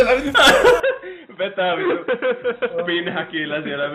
nyt. Vetää vittu. Spinhäkillä siellä